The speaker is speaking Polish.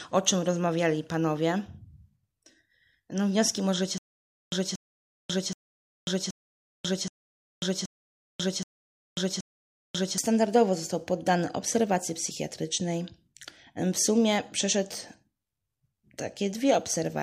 o czym rozmawiali panowie. No, wnioski możecie standardowo został poddany obserwacji psychiatrycznej. W sumie przeszedł takie dwie obserwacje,